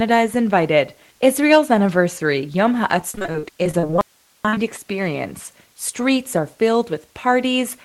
is invited. Israel's anniversary, Yom HaAtzmaut, is a one kind experience. Streets are filled with parties,